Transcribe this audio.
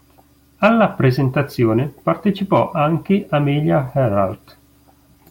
Alla presentazione partecipò anche Amelia Earhart.